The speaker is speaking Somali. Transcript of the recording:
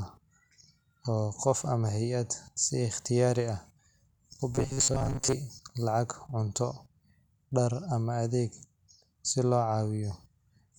ah oo qof ama hay’ad si ikhtiyaari ah ku bixiso hanti, lacag, cunto, dhar, ama adeeg si loo caawiyo